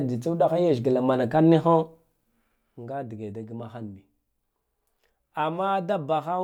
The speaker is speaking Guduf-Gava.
uɗahe leshgla ma nake niho nga dige da gmahan bi amma da